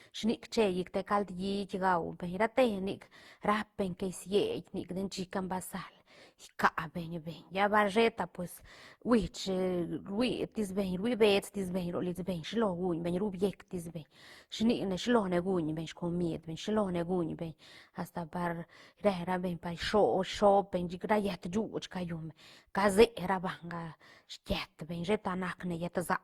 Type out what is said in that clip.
shi nic che llic te cald hiit gua beñ ra tee nic rap beñ que sieñ nic den chica basal kiabeñ beñ lla bal sheta pues huish ruitis beñ rui beets tis beñ ro list beñ shilo guñ beñ rubiec tis beñ shi nicne shi lone guñ beñ scomid beñ shi lone guñ beñ asta par re ra beñ par shoo- shoop beñ chic ra yët shuuch callun beñ casee ra banga skiët beñ sheta nac ne yët sac